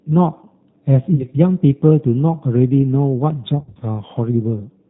not as if young people do not already know what jobs are horrible